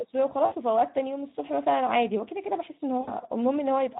التسويه وخلاص وفي اوقات تاني يوم الصبح مثلا عادي هو كده كده بحس ان هو المهم ان هو